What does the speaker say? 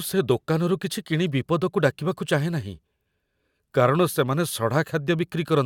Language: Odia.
ସେ ଦୋକାନରୁ କିଛି କିଣି ବିପଦକୁ ଡାକିବାକୁ ଚାହେଁନାହିଁ, କାରଣ ସେମାନେ ସଢ଼ା ଖାଦ୍ୟ ବିକ୍ରି